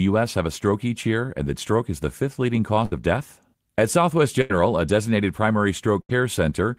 U.S. have a stroke each year and that stroke is the fifth leading cause of death? At Southwest General, a designated primary stroke care center,